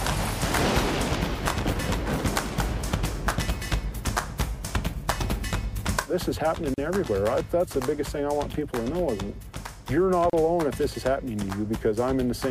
this is happening everywhere. I, that's the biggest thing I want people to know is you're not alone if this is happening to you because I'm in the same